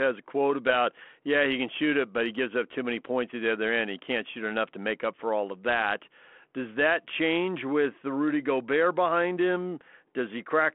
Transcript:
has a quote about, yeah, he can shoot it, but he gives up too many points at the other end. He can't shoot enough to make up for all of that. Does that change with the Rudy Gobert behind him? Does he crack